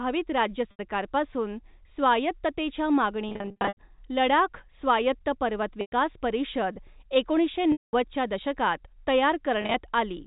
प्रभावित राज्य सरकारपासून स्वायत्ततेच्या मागणीनंतर लडाख स्वायत्त पर्वत विकास परिषद एकोणीसशे नव्वदच्या दशकात तयार करण्यात आली.